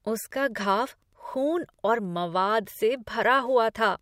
उसका घाव ख़ून और मवाद से भरा हुआ था।